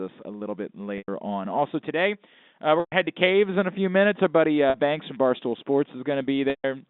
us a little bit later on. Also today, uh, we're head to Caves in a few minutes. Our buddy uh, Banks from Barstool Sports is gonna be there.